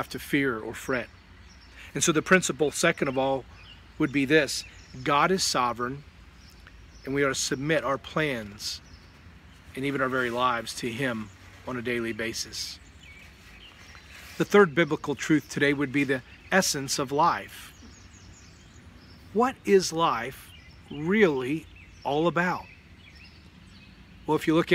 to fear or fret. And so the principle, second of all, would be this God is sovereign, and we are to submit our plans and even our very lives to Him on a daily basis. The third biblical truth today would be the essence of life. What is life really all about? Well, if you look